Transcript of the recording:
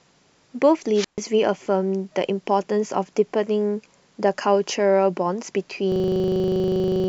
both leaders reaffirmed the importance of deepening the cultural bonds between